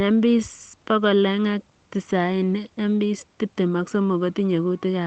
mps 290,MPs 23kotinyei kuutikab